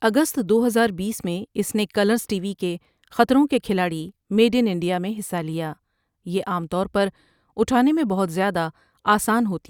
اگست دو ہزار بیس میں اِس نے کلرس ٹی وی کے خطروں کے کھلاڑی میڈ ان انڈیا میں حصّہ لیا یہ عام طور پر اٹھانے میں بہت زیادہ آسان ہوتی